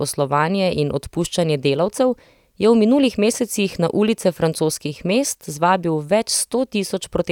zaposlovanje in odpuščanje delavcev, je v minulih mesecih na ulice francoskih mest zvabil več sto tisoč